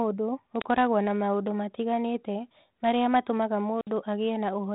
mũndũ ũkoragwo na maũndũ matiganĩte marĩa matũmaga mũndũ agĩe na